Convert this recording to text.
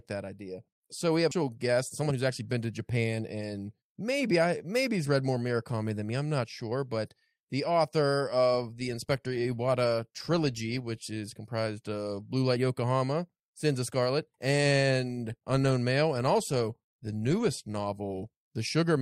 that idea. So we have special guest, someone who's actually been to Japan and maybe I maybe he's read more Murakami than me. I'm not sure, but the author of the Inspector Iwata trilogy, which is comprised of Blue Light Yokohama, Sins of Scarlet, and Unknown Male, and also the newest novel, The Sugar